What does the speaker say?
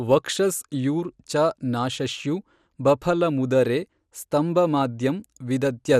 ವಕ್ಷಸ್ ಯೂರ್ ಚ ನಾಶಶ್ಯು ಭಫಲಮುದರೇ ಸ್ತಂಭಮಾದ್ಯಂ ವಿದಧ್ಯತ್।